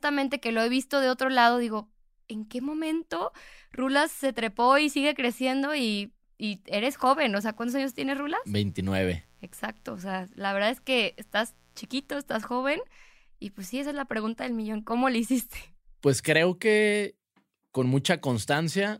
honestamente, que lo he visto de otro lado, digo, ¿en qué momento Rulas se trepó y sigue creciendo y, eres joven? O sea, ¿cuántos años tienes, Rulas? 29. Exacto, o sea, la verdad es que estás chiquito, estás joven. Y pues sí, esa es la pregunta del millón, ¿cómo le hiciste? Pues creo que con mucha constancia,